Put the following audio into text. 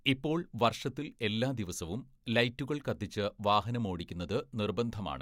ഇപ്പോൾ വർഷത്തിൽ എല്ലാ ദിവസവും ലൈറ്റുകൾ കത്തിച്ച് വാഹനമോടിക്കുന്നത് നിർബന്ധമാണ്.